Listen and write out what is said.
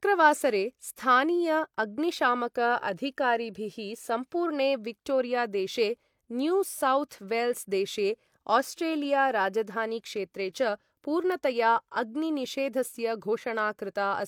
शुक्रवासरे स्थानीय अग्निशामक अधिकारिभिः सम्पूर्णे विक्टोरिया देशे, न्यू सौथ् वेल्स् देशे, ओस्ट्रेलिया राजधानी क्षेत्रे च पूर्णतया अग्नि निषेधस्य घोषणा कृता